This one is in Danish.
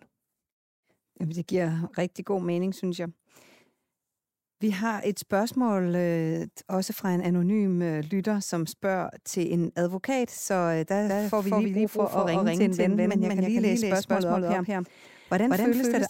Jamen, det giver rigtig god mening, synes jeg. Vi har et spørgsmål øh, også fra en anonym øh, lytter, som spørger til en advokat, så øh, der får vi lige brug for at ringe til en ven, men jeg kan lige læse spørgsmålet op her. Hvordan føles det at